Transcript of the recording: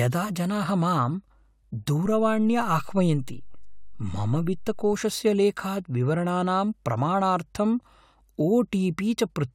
यदा जनाः माम् दूरवाण्या आह्वयन्ति मम वित्तकोषस्य लेखात् विवरणानां प्रमाणार्थम् ओटिपी च